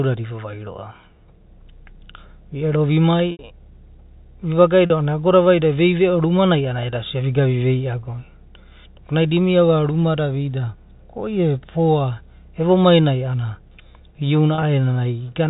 dada i uevai roa’va. Viere vimai viva gaida a’nanana agoda vaida vei veo ruma nai a’anana ai eda sia vigana u vei agoo. Naida imiava ruma da vida koi e’aena foa. eve main ai a’anana iu naka a’aenanai